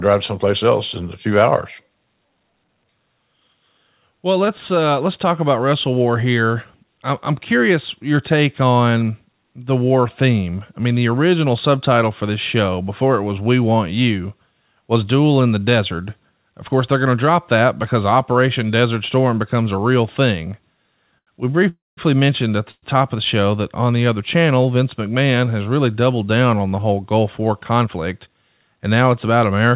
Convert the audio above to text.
drive someplace else in a few hours. Well, let's uh, let's talk about Wrestle War here. I'm curious your take on the war theme. I mean, the original subtitle for this show, before it was We Want You, was Duel in the Desert. Of course, they're going to drop that because Operation Desert Storm becomes a real thing. We briefly mentioned at the top of the show that on the other channel, Vince McMahon has really doubled down on the whole Gulf War conflict, and now it's about America